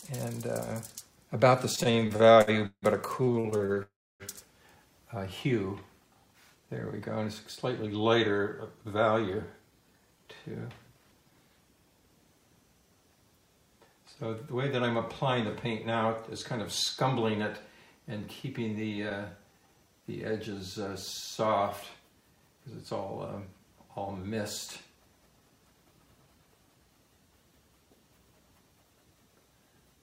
and uh, about the same value, but a cooler uh, hue. There we go, and it's slightly lighter value too. So the way that I'm applying the paint now is kind of scumbling it and keeping the uh, the edges uh, soft because it's all um, all mist.